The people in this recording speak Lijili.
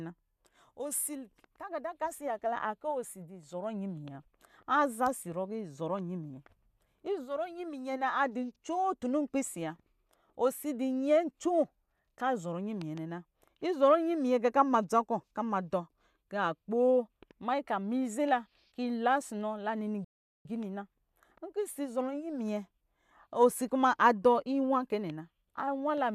nɛna taka da ka si ayaka la akɔ osi dɔ zɔrɔ nyin minyɛ wa aza si rɔ kɔ izɔrɔ nyi minyɛ izɔrɔ myi minyɛ nɛ adu ncvo tunu nkpi si wa osi du nyɛ ncoo kɔ a zɔrɔ nyin minyɛ nɛ na izɔrɔ nyin minyɛ nɛ na izɔrɔ nyin minyɛ kɛ kɔ ama dza kɔ kɔa kpo minyɛ kɔ ama ize la manyi kɔ ila ɔsɔ nɔla ni lingini na nkɔ osi zɔrɔ nyi minyɛ a yaka kɔ osi adu inwa kɛ nɛ na a wa la